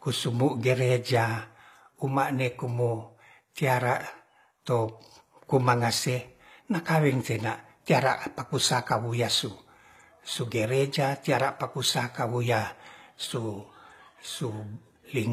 Kusumu gereja kuma'ne kumu tiara to komanase nakaweng sena tiara apaku saka wuyas su-su gereja tiara pakusaka woiyah su sulingkungan